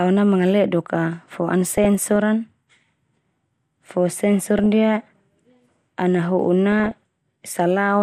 na mangaledoak ka, fo an sensor an, fo sensor ndia ana ho'o na salaon